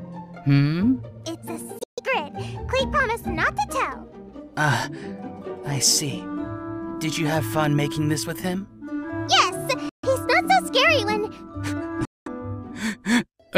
Hmm? It's a secret. Klee promised not to tell. Ah, uh, I see. Did you have fun making this with him? Yes! He's not so scary when...